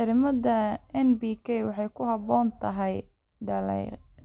Bacriminta NPK waxay ku habboon tahay dalagyada.